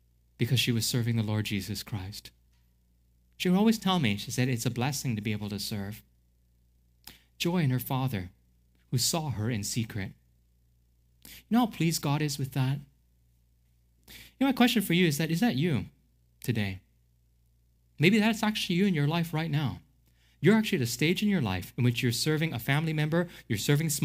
because she was serving the Lord Jesus Christ. She would always tell me, she said, it's a blessing to be able to serve. Joy in her father, who saw her in secret you know how pleased God is with that? You know, my question for you is that is that you today? Maybe that's actually you in your life right now. You're actually at a stage in your life in which you're serving a family member, you're serving small